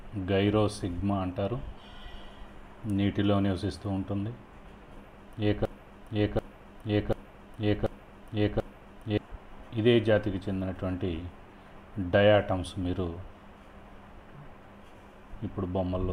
gyro sigma అంటారు నీటిలో నివసిస్తూ ఉంటుంది ఏకకణ ఇదే జాతికి చెందినటువంటి డయాటమ్స్ మీరు ఇప్పుడు బొమ్మల్లో